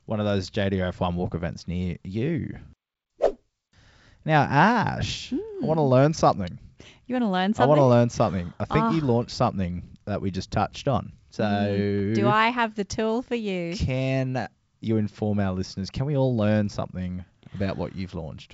one of those JDRF1 walk events near you. Now, Ash, mm. I want to hmm. learn something. You want to learn something? I want to learn something. I think oh. you ah. launched something that we just touched on. So, hmm. do I have the tool for you? Can you inform our listeners? Can we all learn something about what you've launched?